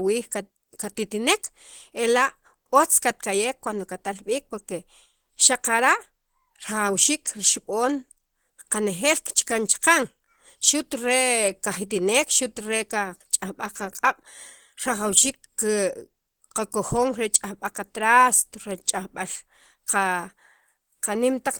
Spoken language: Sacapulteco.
chawiij katitinek ela' otz katka'yek porque xaqara' rajawxiik rixib'on qanejeel kichakan chaqan xu't re kajitinek xu't re qach'ajb'al qaqa'b' rajawxiik ki qakojon re ch'ajb'al qatrasto re ch'ajb'al qa qa niin taq